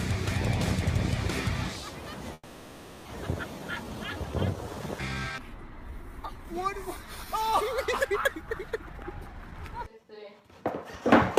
what?